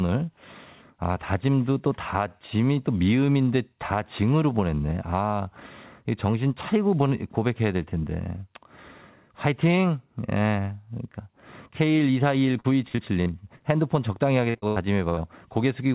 오늘? 아, 다짐도 또 다, 짐이 또 미음인데 다 징으로 보냈네. 아, 정신 차리고 보내, 고백해야 될 텐데. 화이팅! 예, 그러니까. K124219277님, 핸드폰 적당히 하겠다고 다짐해봐요. 고개 숙이고